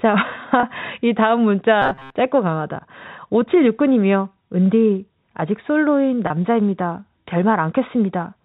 자, 이 다음 문자 짧고 강하다. 5769님이요. 은디 아직 솔로인 남자입니다. 별말 안겠습니다.